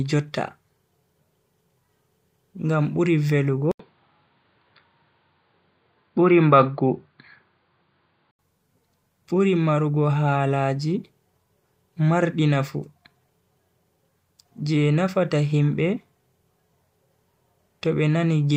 jotta ngam buri velugo, buri mbaggu, buri marugo halaji mardi nafu je nafata himbe to be nani